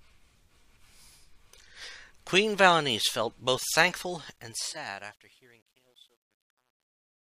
Queen Valanice felt both thankful and sad after hearing Cale Silver's comment.